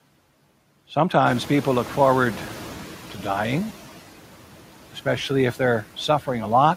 Sometimes people look forward to dying, especially if they're suffering a lot,